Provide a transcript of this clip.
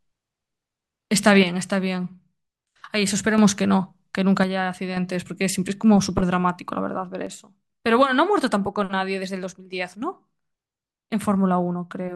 está bien, está bien. Ay, eso esperemos que no, que nunca haya accidentes, porque siempre es como súper dramático, la verdad, ver eso. Pero bueno, no ha muerto tampoco nadie desde el 2010, ¿no? En Fórmula Uno creo.